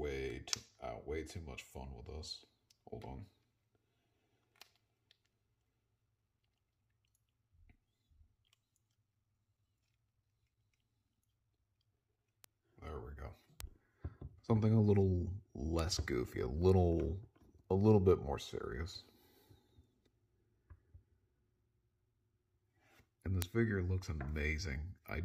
way too, uh, way too much fun with this. Hold on. There we go. Something a little less goofy, a little, a little bit more serious. and this figure looks amazing. I